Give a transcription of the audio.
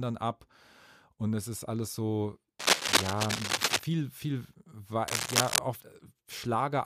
anderen ab und es ist alles so, ja, viel, viel, ja, oft schlagerartig